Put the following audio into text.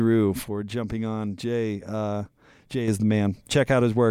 Drew for jumping on. Jay, uh, Jay is the man. Check out his work,